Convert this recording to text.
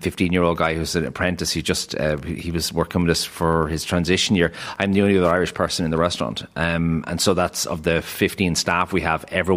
15 year old guy who's an apprentice. He just uh, he was working with us for his transition year. I'm the only other Irish person in the restaurant, um, and so that's of the 15 staff we have, everyone